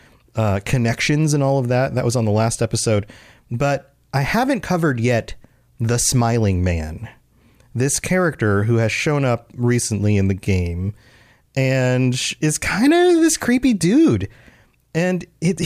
uh, connections and all of that. That was on the last episode. But I haven't covered yet the Smiling Man, this character who has shown up recently in the game and is kind of this creepy dude and it,